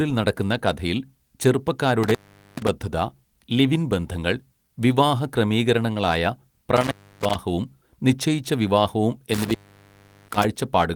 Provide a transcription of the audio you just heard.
നടക്കുന്ന കഥയിൽ ചെറുപ്പക്കാരുടെ പ്രതിബദ്ധത, ലിവ് ഇൻ ബന്ധങ്ങൾ, വിവാഹ ക്രമീകരണങ്ങളായ പ്രണയവിവാഹവും നിശ്ചയിച്ച വിവാഹവും കാഴ്ചപ്പാടുകൾ